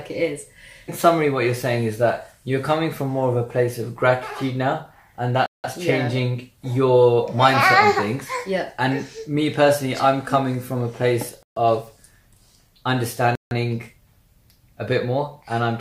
like it is. In summary, what you're saying is that you're coming from more of a place of gratitude now and that's changing yeah. your mindset on things yeah and me personally i'm coming from a place of understanding a bit more and i'm